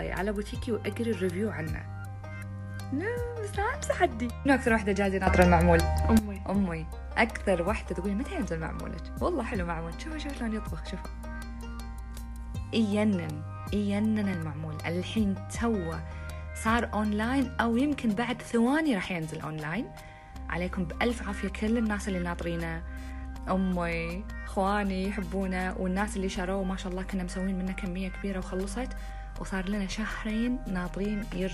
على بوتيكي وأقري الريفيو عنه لا بس عم حدي اكثر وحده جاهزه ناطره المعمول امي امي اكثر وحده تقولي متى ينزل معمولك والله حلو معمول شوفوا شوفوا شلون يطبخ شوفوا يجنن يجنن المعمول الحين توه صار اونلاين او يمكن بعد ثواني راح ينزل اونلاين عليكم بألف عافية كل الناس اللي ناطرينه أمي إخواني يحبونه والناس اللي شروه ما شاء الله كنا مسوين منه كمية كبيرة وخلصت وصار لنا شهرين ناطرين